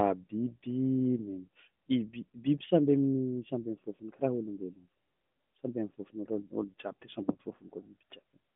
Biby maimbo, ibi- biby samby amin'nyy samby amin'ny fôfony karaha ôlombelogno faogna, samby amin'ny fôfony ôlo ôlo jiaby de samby amin'ny fôfony koa biby jiaby.